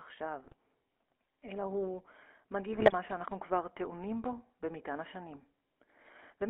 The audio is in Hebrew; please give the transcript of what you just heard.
עכשיו, אלא הוא מגיב למה שאנחנו כבר טעונים בו במטען השנים.